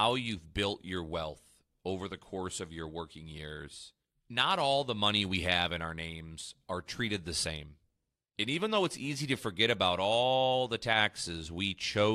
you've built your wealth over the course of your working years, not all the money we have in our names are treated the same. And even though it's easy to forget about all the taxes we chose